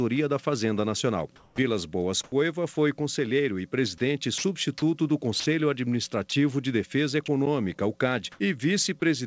da Fazenda Nacional. Vilas Boas Cueva foi conselheiro e presidente substituto do Conselho Administrativo de Defesa Econômica, o CAD, e vice-presidente